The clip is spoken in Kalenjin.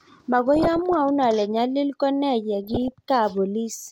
Mokoi amwaun ale nyalil ko ne ye kiit kabpolis